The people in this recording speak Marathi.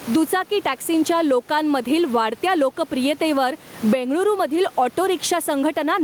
दुचाकी टॅक्सींच्या लोकांमधील वाढत्या लोकप्रियतेवर बेंगळुरूमधील ऑटो रिक्षा संघटना